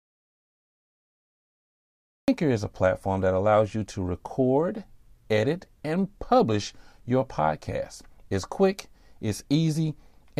Anchor is a platform that allows you to record, edit, and publish your podcast. It's quick, it's easy,